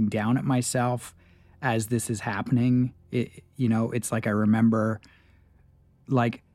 down at myself as this is happening it, you know it's like i remember like